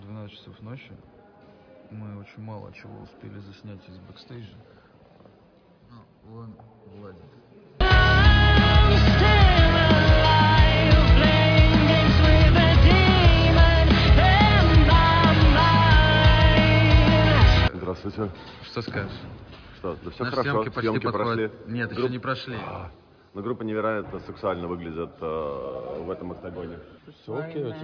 12 часов ночи. Мы очень мало чего успели заснять из Бэкстейжа. Вон Владик. Здравствуйте. Что скажешь? Что, да все Наши хорошо, съемки, съемки подход... прошли. Нет, Групп... еще не прошли. А, но ну, группа невероятно сексуально выглядит э, в этом октагоне. Все окей у тебя